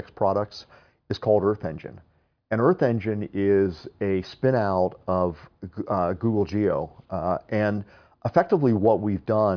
products, is called Earth Engine. And Earth Engine is a spinout of uh, Google Geo. Uh, and effectively, what we've done